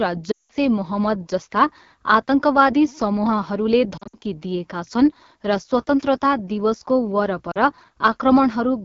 र ए मोहम्मद जस्ता आतङ्कवादी समूहहरूले धम्की दिएका छन् र स्वतन्त्रता दिवसको वरपर आक्रमणहरू